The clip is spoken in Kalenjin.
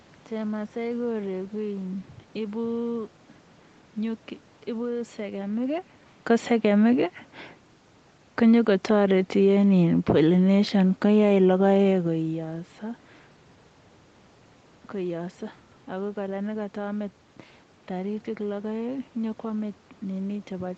Chemasi koreku, ibu segemik ko segemik konyokotareti eng polination koyaei logoek koiyosa. Ako kira nekata amei taritik logoek, yokoamei nini nebo